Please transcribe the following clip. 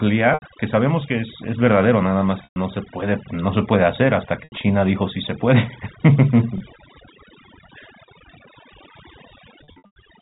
nuclear, que sabemos que es, es verdadero, nada más no se puede, no se puede hacer hasta que China dijo sí se puede.